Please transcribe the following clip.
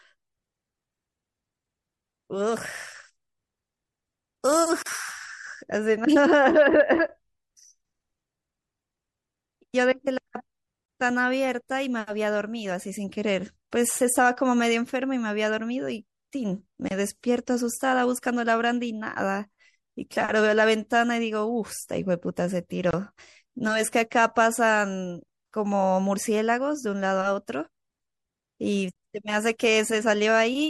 Uf, uf. Así no. Yo dejé la ventana abierta y me había dormido así sin querer. Pues estaba como medio enferma y me había dormido y tin, me despierto asustada buscando la brandy y nada. Y claro, veo la ventana y digo, uf, esta hijo de puta se tiró. No es que acá pasan como murciélagos de un lado a otro. Y se me hace que se salió ahí